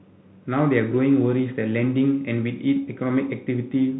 now there are growing worries that lending and with it economic activity